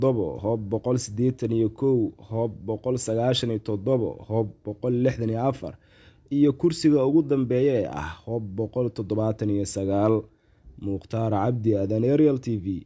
toddobo hob boqol siddeetan iyo kow hob boqol sagaashan iyo toddobo hob boqol lixdan iyo afar iyo kursiga ugu dambeeya ee ah hob boqol toddobaatan iyo sagaal mukhtaar cabdi adan arial t v